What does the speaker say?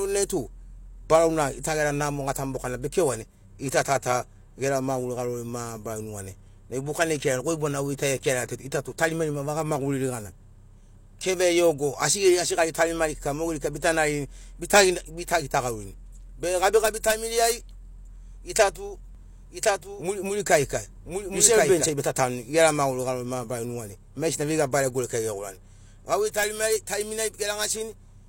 nai tu barauna gita gera namo gatambokana be kewani gita ta ta gera maguri garori mabarari nuganai nai bukana ikirarian goi bona au gita ekirato u gita tarimarima vaga maguriri gana keve iogo asi geri asi gari tarimari kika mogeri kika bita naririni bita gita gaurini be gabigabi taimiri ai gita tu murikai kika risev bench ai bita tanuni gera maguri garori mabarari nuganai maigesina veiga baregori gegorani gauvei tarimari taiminai geragasini